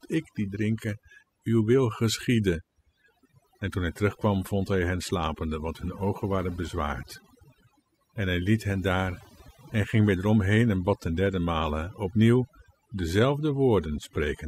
ik die drinken, uw wil geschieden. En toen hij terugkwam, vond hij hen slapende, want hun ogen waren bezwaard. En hij liet hen daar en ging wederom heen en bad ten derde malen, opnieuw dezelfde woorden sprekende.